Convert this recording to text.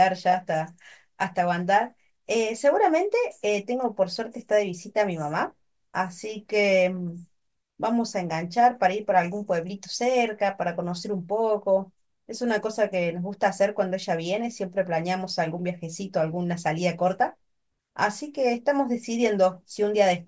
ya hasta, hasta Bandar. Eh, seguramente eh, tengo, por suerte, está de visita mi mamá. Así que mm, vamos a enganchar para ir para algún pueblito cerca, para conocer un poco. Es una cosa que nos gusta hacer cuando ella viene. Siempre planeamos algún viajecito, alguna salida corta. Así que estamos decidiendo si un día de